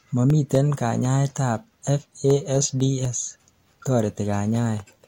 momiten kanyaetab FASDs. toreti kanyaet